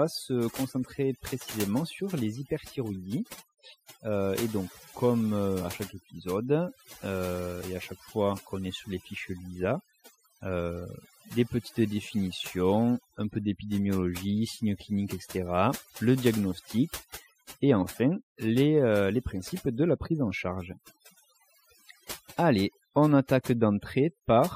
va se concentrer précisément sur les hyperthyroïdies. et donc, comme à chaque épisode et à chaque fois qu'on est sur les fiches LISA, des petites définitions, un peu d'épidémiologie, signes cliniques, etc., le diagnostic et enfin euh, les, principes de la prise en charge. Allez, on attaque d'entrée par